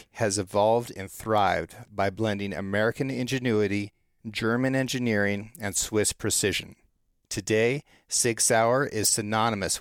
has evolved and thrived by blending American ingenuity, German engineering, and Swiss precision. Today, Sig Sauer is synonymous